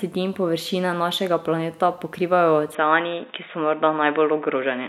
desetin površine našega planeta pokrivajo oceani, ki so morda najbolj ogroženi.